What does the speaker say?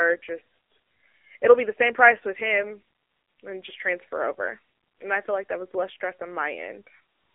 mm. just it'll be the same price with him and just transfer over. And I feel like that was less stress on my end.